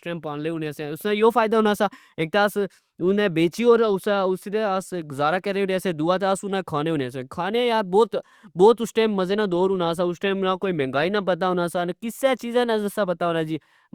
پالنے ہونے سیااس نا یو فئدا ہانا سا اک تہ اس انا کی بیچی تہ اسنا گزارا کرنے ہونے سیا .دوا تہ اس انا کی کھانے ہونے سیا بوت اس ٹئم مزے نا دور ہونا سا .اس ٹئم نا مہنگائی نا پتا ہونا سا کسہ چییزہ نا نی سا پتا ہونا جی